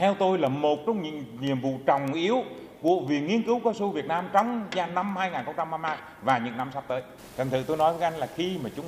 theo tôi là một trong những nhiệm vụ trọng yếu của Viện Nghiên cứu Cao su Việt Nam trong năm 2022 và những năm sắp tới. Thành thử tôi nói với anh là khi mà chúng